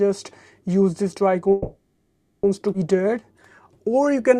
just use this joy-cons to the dirt or you can